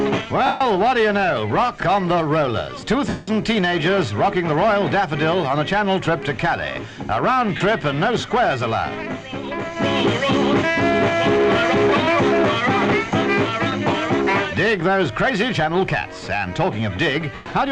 what do you know? Rock on the Rollers. 2,000 teenagers rocking the Royal Daffodil on a channel trip to Calais. A round trip and no squares allowed. Dig those crazy channel cats. And talking of dig, how do